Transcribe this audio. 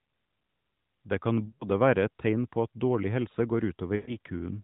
Det kan både være et tegn på at dårlig helse går utover IQ-en.